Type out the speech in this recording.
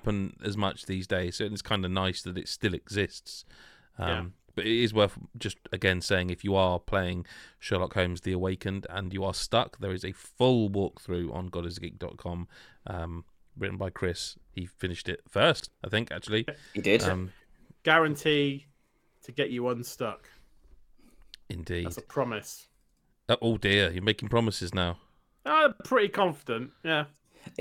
happen as much these days. So it's kind of nice that it still exists. Um, but it is worth just again saying if you are playing Sherlock Holmes: The Awakened and you are stuck, there is a full walkthrough on GodIsGeek.com, um, written by Chris. He finished it first, I think. Actually, he did. Um, Guarantee to get you unstuck. Indeed, that's a promise. Uh, oh dear, you're making promises now. I'm uh, pretty confident. Yeah.